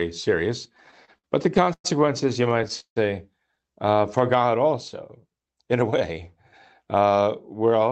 serious. But the consequences, you might say, uh, for God also, in a way, uh, were